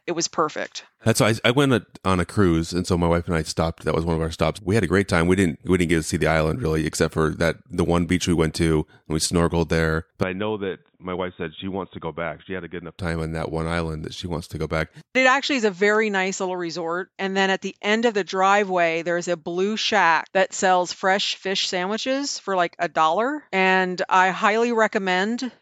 it was perfect. That's why I, I, went on a cruise, and so my wife and I stopped. That was one of our stops. We had a great time. We didn't we didn't get to see the island really, except for that the one beach we went to, and we snorkeled there. But I know that my wife said she wants to go back. She had a good enough time on that one island that she wants to go back. It actually is a very nice little resort. And then at the end of the driveway, there's a blue shack that sells fresh fish sandwiches for like a dollar. And I highly recommend